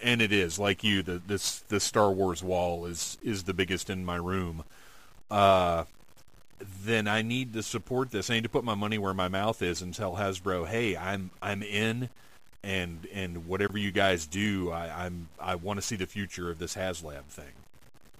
and it is, like you, the this the Star Wars wall is is the biggest in my room. Uh, then I need to support this. I need to put my money where my mouth is and tell Hasbro, hey, I'm I'm in, and and whatever you guys do, I, I'm I want to see the future of this HasLab thing.